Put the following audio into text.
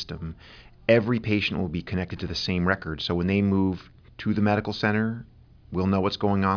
every patient will be connected to the same record. So when they move to the medical center, we'll know what's going on,